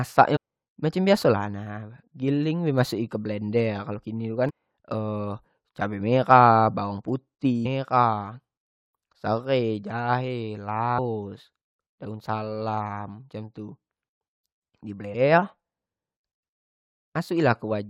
masak nyo macam biaso lah nah giling kan bae masuk kan ke belender, kini ko kan, cabe merah, bawang putih, merah, sere, jahe, laos. itu daun salam macam tu, di belender, masuk i lah ke wajan